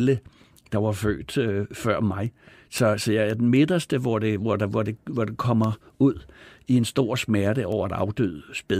der var født øh, før mig. Så, så jeg er den midterste, hvor det, hvor, der, hvor, det, hvor det kommer ud i en stor smerte over et afdødt